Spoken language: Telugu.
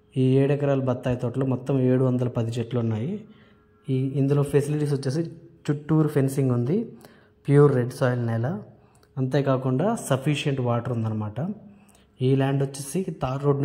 ఈ ఏడు ఎకరాల బత్తాయి తోటలో మొత్తం ఏడు వందల పది చెట్లు ఉన్నాయి ఈ ఇందులో ఫెసిలిటీస్ వచ్చేసి చుట్టూరు ఫెన్సింగ్ ఉంది ప్యూర్ రెడ్ సాయిల్ నేల అంతేకాకుండా సఫిషియెంట్ వాటర్ ఉందన్నమాట ఈ ల్యాండ్ వచ్చేసి తార్ రోడ్